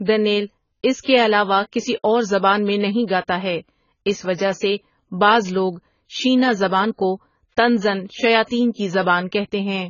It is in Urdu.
دن٘یل اس کے علاوہ کسی اور زبان میں نہیں گاتا ہے اس وجہ سے بعض لوگ شینا زبان کو طنزاً شیاطین کی زبان کہتے ہیں۔